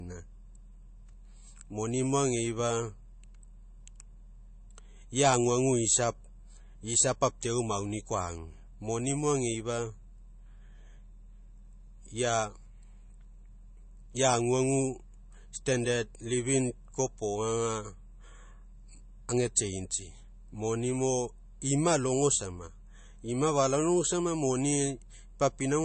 moni mo ageifa ia aguagu isa, isa papiau mauni koa agu. Moni mo ageifa ia ia aguagu standard living kopoga aga age change'i moni mo ima alogo sama, ima afalalogo sama moni ipapinauga